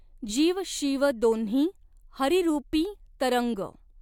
जीव शिव दॊन्ही हरिरूपीं तरंग.